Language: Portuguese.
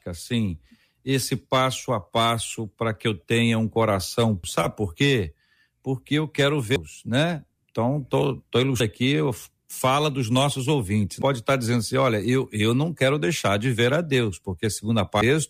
assim, esse passo a passo para que eu tenha um coração Sabe por quê? Porque eu quero ver Deus, né? Então, tô, tô ilustrando aqui, eu fala dos nossos ouvintes, né? pode estar tá dizendo assim, olha, eu, eu não quero deixar de ver a Deus, porque a segunda parte texto